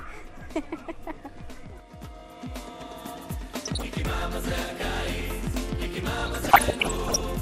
Yiki Mama זה הקיץ, ייקי Mama זה נור